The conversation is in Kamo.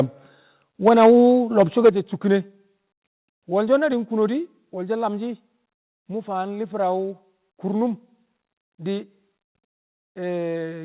We̱na wu̱ lo̱b sugar she̱ cukkin ne̱ wolsho na di̱ kuno di̱ wolsho lamshi̱ mu̱ faa nli̱fara wu̱ kurnum di̱